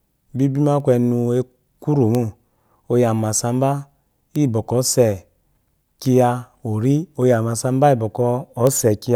bibimo aku enu ekurumo oyi amasabe yibwaɔk ese kiya ori oyi amase bwɔkwɔ ese kiya